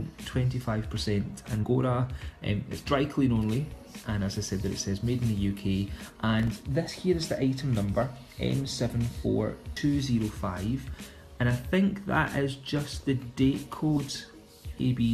25% angora, um, it's dry clean only, and as I said that it says made in the UK and this here is the item number M74205 and I think that is just the date code